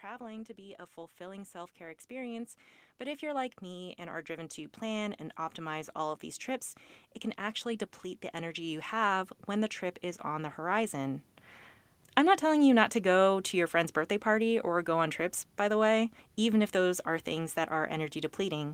traveling to be a fulfilling self care experience, but if you're like me and are driven to plan and optimize all of these trips, it can actually deplete the energy you have when the trip is on the horizon. I'm not telling you not to go to your friend's birthday party or go on trips, by the way, even if those are things that are energy depleting.